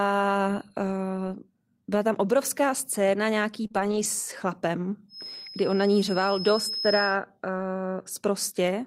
A uh, byla tam obrovská scéna nějaký paní s chlapem, kdy on na ní řval dost teda uh, sprostě